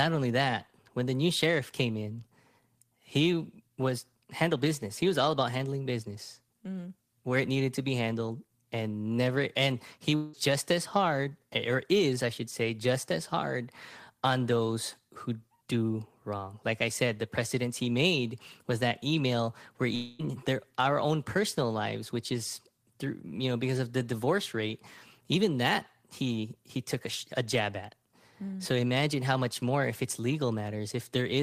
not only that, when the new sheriff came in, he was handle business. He was all about handling business mm. where it needed to be handled and never and he just as hard or is I should say just as hard on those who do wrong. Like I said, the precedence he made was that email where even their our own personal lives, which is through you know because of the divorce rate, even that he he took a, a jab at. Mm. So imagine how much more if it's legal matters. If there is